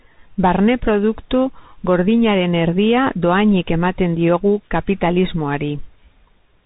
Barne Produktu Gordinaren erdia dohainik ematen diogu kapitalismoari.